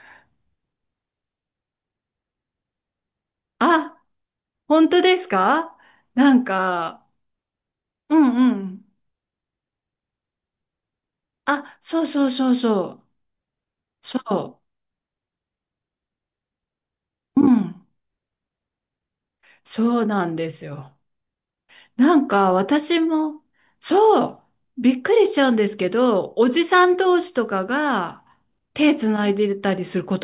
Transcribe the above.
あ、本当ですかなんか、うんうん。あ、そうそうそうそう。そう。うん。そうなんですよ。なんか私も、そう、びっくりしちゃうんですけど、おじさん同士とかが手つないでたりすること